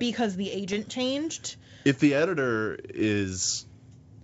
because the agent changed. If the editor is